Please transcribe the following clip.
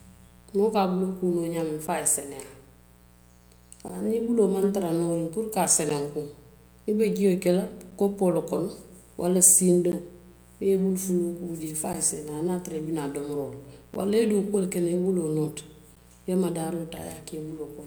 Moo ka a buloo kuu noo ñaamiŋ fo a ye a seneeyaa. Niŋ i buloo maŋ tara nooriŋ puru ka a senenkuŋ, i be jio le keta kopo kono waraŋ siindiŋ i ye bulu fuloo kuu jee fo a ye seneyaa niŋ a ye a tara i naa domoroo le la. Waraŋ i ye dookuo le ke naŋ i buloo noota, i madaaroo taa i ye a ke i buloo kono,